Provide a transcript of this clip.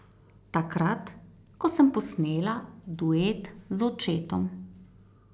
Takrat, ko sem posnela duet z očetom.